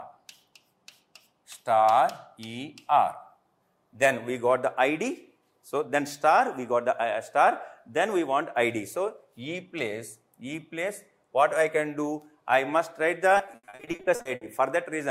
Star E R. Then we got the ID. So then star, we got the uh, star. Then we want ID. So E place, E place, what I can do? I must write the ID plus ID. For that